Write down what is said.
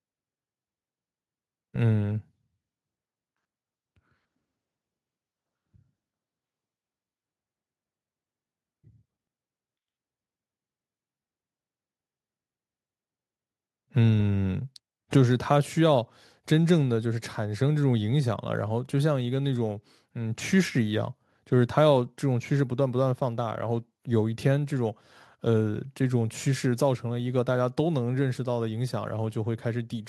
嗯嗯，就是它需要真正的就是产生这种影响了，然后就像一个那种嗯趋势一样，就是它要这种趋势不断不断放大，然后有一天这种呃这种趋势造成了一个大家都能认识到的影响，然后就会开始抵